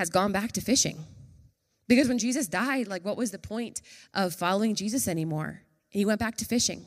has gone back to fishing. Because when Jesus died, like what was the point of following Jesus anymore? He went back to fishing.